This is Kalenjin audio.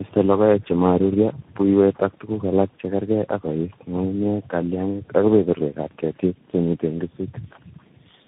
iiste logoek chemaruryo, buywet ak tuguk alak chekerge ak koik, ngungunyek , kalyangik, ak kebeberwekab ketik chemiten en kesutik.